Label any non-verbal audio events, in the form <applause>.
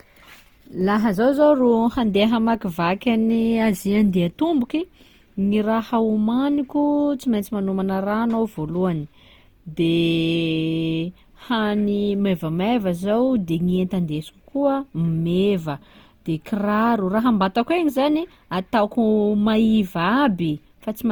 Laha zaho zô rô handeha hamakivaky an'ny Azia andeha tomboky, gny raha homaniko: tsy maintsy manomana rano aho gny vôlohany, de <hesitation> hany maivamaiva zao de gny enta ndesiko koa meva de kiraro; raha am-batako egny zany ataoko mahiva aby fa tsy